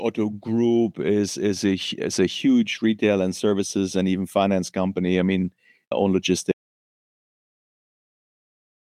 Otto Group is is a is a huge retail and services and even finance company. I mean, own logistics financing